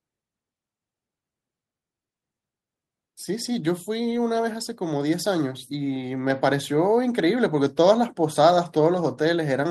Sí, sí, yo fui una vez hace como 10 años y me pareció increíble porque todas las posadas, todos los hoteles eran